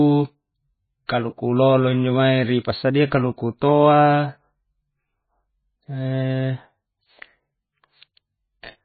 kaluku lolo injo mae ri passadia kaluku toa